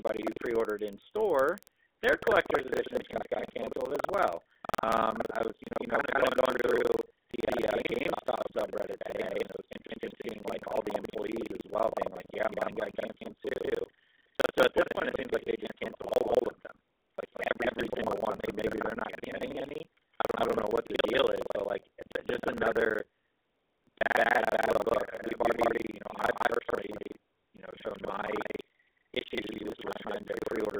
everybody who pre-ordered in store, their Collector's Editions got canceled as well. Um, I was, you know, kind of going through the uh, GameStop subreddit today, and it was interesting seeing like all the employees as well being like, "Yeah, mine got canceled too." So at this point, it seems like they just canceled all of them, like every single one. So maybe they're not getting any. I don't know what the deal is, but like just another bad, bad look. Uh, we've already, you know, I've personally, you know, shown my issues with trying to pre-order